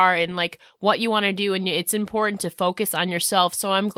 and like what you want to do. And it's important to focus on yourself. So I'm